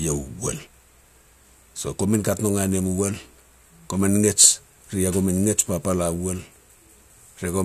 eiau u uel. So komin kat nonga niem u uel, komin ngets, ri ia komin ngets papal a uel, ri ia